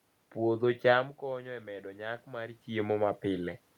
Puodho cham konyo e medo nyak mar chiemo mapile